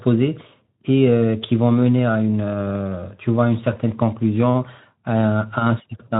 et euh, qui vont mener à une, euh, tu vois, une certaine conclusion, à, à un certain,